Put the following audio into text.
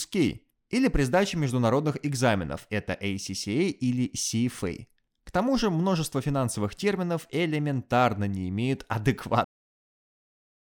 русский. Или при сдаче международных экзаменов – это ACCA или CFA. К тому же множество финансовых терминов элементарно не имеют адекватного